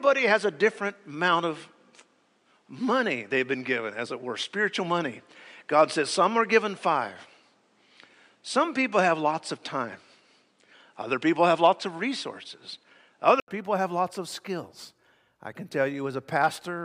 has a different amount of money they've been given, as it were, spiritual money. God says some are given five. Some people have lots of time. Other people have lots of resources. Other people have lots of skills. I can tell you as a pastor,